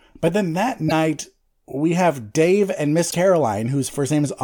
But then that night, we have Dave and Miss Caroline, whose first name is